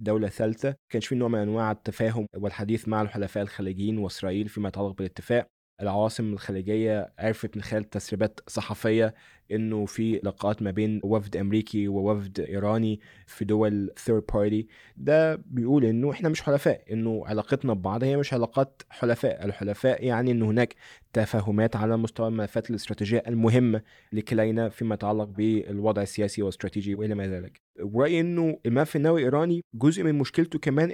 دوله ثالثه كانش في نوع من انواع التفاهم والحديث مع الحلفاء الخليجيين واسرائيل فيما يتعلق بالاتفاق العواصم الخليجيه عرفت من خلال تسريبات صحفيه انه في لقاءات ما بين وفد امريكي ووفد ايراني في دول ثيرد بارتي ده بيقول انه احنا مش حلفاء انه علاقتنا ببعض هي مش علاقات حلفاء الحلفاء يعني انه هناك تفاهمات على مستوى الملفات الاستراتيجيه المهمه لكلينا فيما يتعلق بالوضع السياسي والاستراتيجي والى ما ذلك ورأي انه الملف النووي الايراني جزء من مشكلته كمان